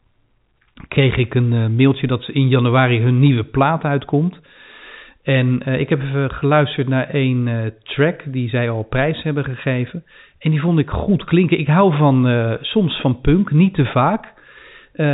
kreeg ik een eh, mailtje dat ze in januari hun nieuwe plaat uitkomt. En eh, ik heb even geluisterd naar één eh, track die zij al prijs hebben gegeven. En die vond ik goed klinken. Ik hou van, soms van punk, niet te vaak.